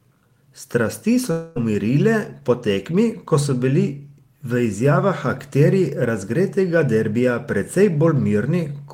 Strasti so umirile po tekmi, ko so bili v izjavah akterji razgretega derbija precej bolj mirni